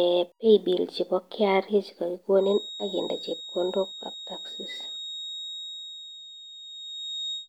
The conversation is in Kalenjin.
paybill chebo KRA chekakikonin akinde chepkondok ab taxes.